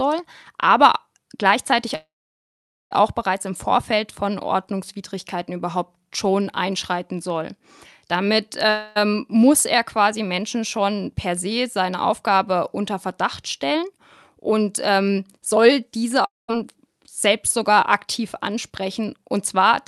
soll, aber gleichzeitig auch bereits im Vorfeld von Ordnungswidrigkeiten überhaupt schon einschreiten soll. Damit ähm, muss er quasi Menschen schon per se seine Aufgabe unter Verdacht stellen und ähm, soll diese schon selbst sogar aktiv ansprechen. Und zwar